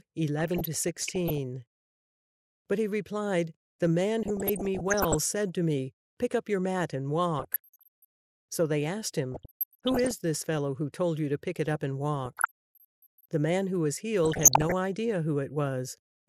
11 to 16. But he replied, The man who made me well said to me, Pick up your mat and walk. So they asked him, Who is this fellow who told you to pick it up and walk? The man who was healed had no idea who it was,